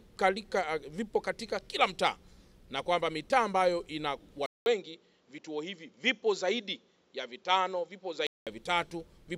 kalika, vipo katika kila mtaa na kwamba mitaa ambayo ina watu wengi vituo hivi vipo zaidi ya vitano, vipo zaidi ya vitatu,